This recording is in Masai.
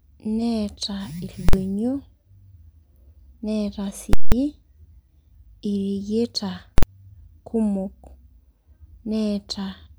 neeta ildonyio neeta si ireyieta kumok neeta